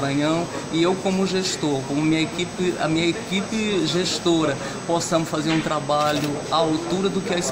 Maranhão e eu como gestor, como minha equipe, a minha equipe gestora, possamos fazer um trabalho à altura do que é